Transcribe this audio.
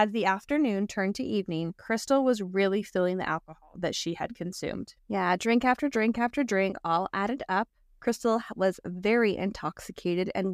As the afternoon turned to evening, Crystal was really feeling the alcohol that she had consumed. Yeah, drink after drink after drink, all added up. Crystal was very intoxicated and